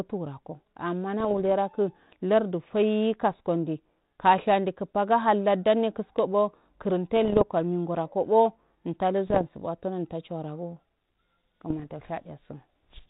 kutugura ko amma nau uloyaraku lardu fai kasfondi kashanchigage haddanne kuskobo kuran teg lo kaumingoa kobo untaluzansu buwatong ntachi warago kuman tashadiyasun